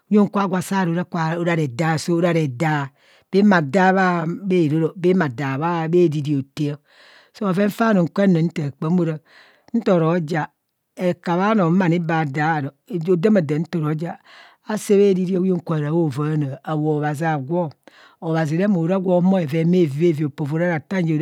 Huyeng kwa guro saa ro ara redaa, baam baam bha daa bha roro, baam bha daa bha riri otaa o. So bhoven faa anum kan naa daa kpam nto re ja kekabhe annoo baa daa oo oja odamadam nta ra saa bha riri nto ro vaana aboa obhazi agwo, obhazi re moo ra gwo humo bheven bhavi bhavi o uporo ra ratan je